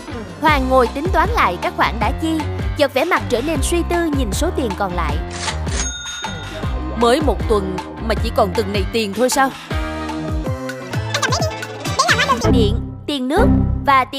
Hoàng ngồi tính toán lại các khoản đã chi Chợt vẻ mặt trở nên suy tư nhìn số tiền còn lại Mới một tuần mà chỉ còn từng này tiền thôi sao Anh cầm lấy đi Đấy là hóa đơn tiền điện, tiền nước và tiền